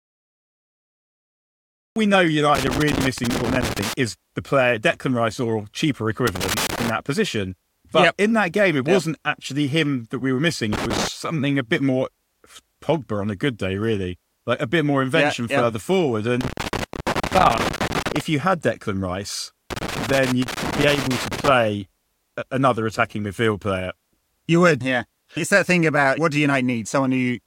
we know United are really missing more than anything is the player Declan Rice or cheaper equivalent in that position. But yep. in that game, it yep. wasn't actually him that we were missing. It was something a bit more Pogba on a good day, really, like a bit more invention yep. further forward. And but if you had Declan Rice, then you'd be able to play another attacking midfield player. You would, yeah. It's that thing about what do United need? Someone who